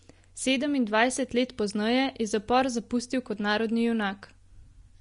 Sedemindvajset let pozneje je zapor zapustil kot narodni junak.